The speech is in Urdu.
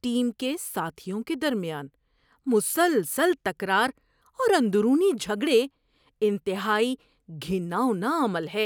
ٹیم کے ساتھیوں کے درمیان مسلسل تکرار اور اندرونی جھگڑے انتہائی گھناؤنا عمل ہے۔